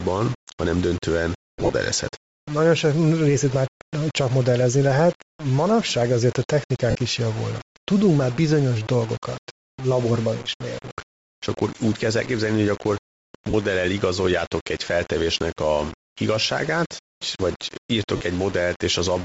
laborban, hanem döntően modellezhet. Nagyon sok részét már csak modellezni lehet. Manapság azért a technikák is javulnak. Tudunk már bizonyos dolgokat, laborban is mérni. És akkor úgy kell elképzelni, hogy akkor modellel igazoljátok egy feltevésnek a igazságát, vagy írtok egy modellt, és az abból